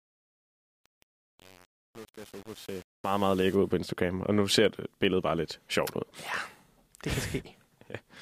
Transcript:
ja, det var den gang, at jeg tænkte, at jeg, nu skal Sofus se meget, meget lækker ud på Instagram. Og nu ser billedet bare lidt sjovt ud. Ja, det kan ske. ja.